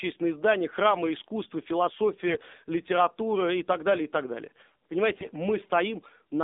общественные здания, храмы, искусство, философия, литература и так далее, и так далее. Понимаете, мы стоим на